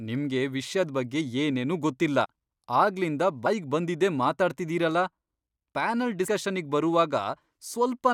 ನಿಮ್ಗೆ ವಿಷ್ಯದ್ ಬಗ್ಗೆ ಏನೇನೂ ಗೊತ್ತಿಲ್ಲ, ಆಗ್ಲಿಂದ ಬಾಯಿಗ್ ಬಂದಿದ್ದೇ ಮಾತಾಡ್ತಿದೀರಲ, ಪ್ಯಾನಲ್ ಡಿಸ್ಕಷನ್ನಿಗ್ ಬರುವಾಗ ಸ್ವಲ್ಪನಾದ್ರೂ